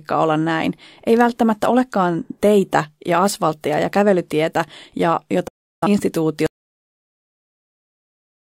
olla näin. Ei välttämättä olekaan teitä ja asfalttia ja kävelytietä ja jotain instituutiota